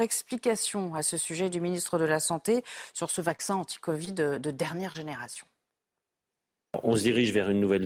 Explication à ce sujet du ministre de la Santé sur ce vaccin anti-Covid de dernière génération. On se dirige vers une nouvelle